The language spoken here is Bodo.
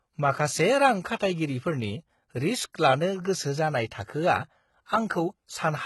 माखासे रां-खाथायगिरिफोरनि रिस्क लानो गोसो जानाय थाखोआ आंखौ